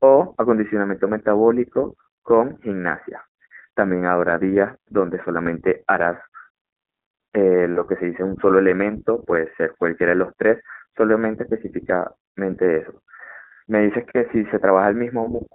o acondicionamiento metabólico con gimnasia. También habrá días donde solamente harás eh, lo que se dice un solo elemento, puede ser cualquiera de los tres, solamente específicamente eso. Me dices que si se trabaja el mismo